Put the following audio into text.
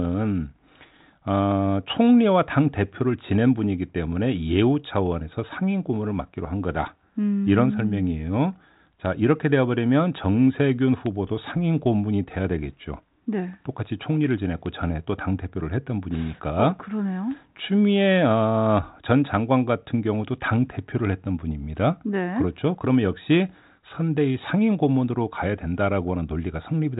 어, 총리와 당 대표를 지낸 분이기 때문에 예우 차원에서 상임 고문을 맡기로 한 거다. 음. 이런 설명이에요. 자 이렇게 되어버리면 정세균 후보도 상임 고문이 돼야 되겠죠. 네. 똑같이 총리를 지냈고 전에 또 당 대표를 했던 분이니까. 어, 그러네요. 추미애 아, 전 장관 같은 경우도 당 대표를 했던 분입니다. 네. 그렇죠. 그러면 역시 선대위 상임 고문으로 가야 된다라고 하는 논리가 성립이